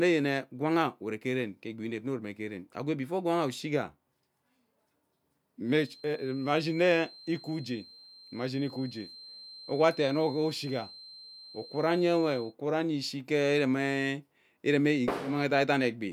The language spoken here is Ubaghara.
nneyene gwangha ure gee ren gee egbi we inep mma urume ke re agwee before gwangha ushiga make su muma ahsinne ike ugee agwaa teene usiga ukwu ranyewe ukwu ranye ishikee mme irume edaidam egbi